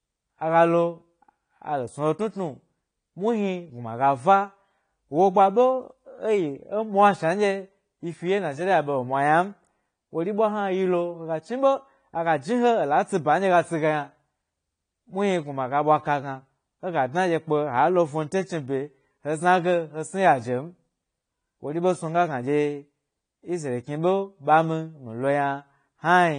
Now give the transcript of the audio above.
agalo alo snu he tnu tnu muhni gnuma ga fa wogba ɓe eyi e mwa shna nɗye yi e nigeria ɓe e mwa ynam. Wori ɓwa hna yilo hega chniɓe aga jni he pla tsiba nɗye ga tsi ge yna muhni gnumna ga ɓwa ka gna ega dna dye kpe alo fnute chnibye, he zna ge he sni yajem wori ɓe snu nga gna dye isreal knife ɓa mi lo yna hnan.